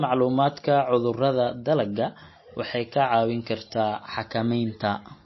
macluumaadka cudurrada dalagga waxay kaa caawin kartaa xakamaynta.